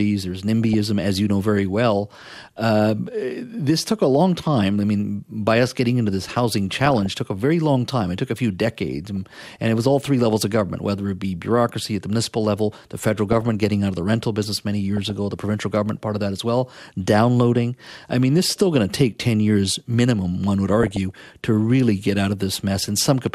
There's NIMBYism, as you know very well. Uh, this took a long time. I mean, by us getting into this housing challenge, took a very long time. It took a few decades, and, and it was all three levels of government, whether it be bureaucracy at the municipal level, the federal government getting out of the rental business many years ago, the provincial government part of that as well, downloading. I mean, this is still going to take ten years minimum, one would argue, to really really get out of this mess in some